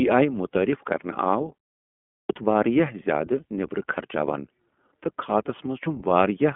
P I متعارف کرنہٕ آو ووت وارِیاہ زیادٕ نیبرٕ خرچاوان تہٕ کھاتس منز چھٗم وارِیاہ